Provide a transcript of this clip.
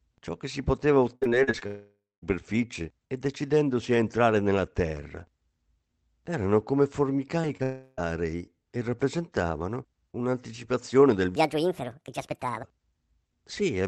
Ciò che si poteva ottenere scavando superficie e decidendosi a entrare nella terra. Erano come formicai calcarei e rappresentavano un'anticipazione del viaggio infero che ci aspettava. Sì, è